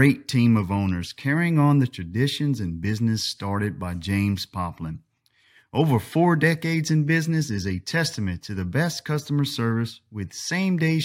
team of owners carrying on the traditions and business started by James Poplin. Over four decades in business is a testament to the best customer service with same day